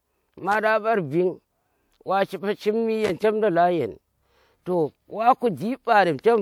mari a ɓar bing, wa shiipa shiim yeng chem ndola yeng to wa kuji mɓarem chem